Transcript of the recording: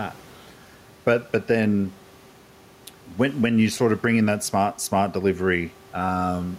that. But, but then when when you sort of bring in that smart smart delivery um,